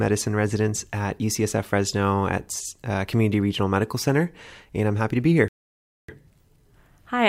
medicine residents at UCSF Fresno at uh, Community Regional Medical Center, and I'm happy to be here. Hi,